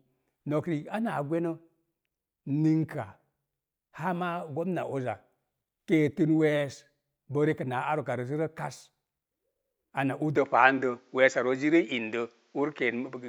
No̱k riik anaa gweno ninka haa maa gomna oza keetən we̱e̱s bo rekənaa ar okarə sə za kas ana udə paandə, we̱e̱sa roog zirii ində, ur keen